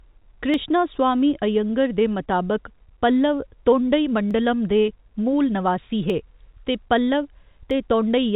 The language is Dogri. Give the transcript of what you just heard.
कृश्णास्वामी अयंगर दे मताबक, पल्लव तोंडईमंडलम दे मूल नवासी हे ते पल्लव ते तोंडैयार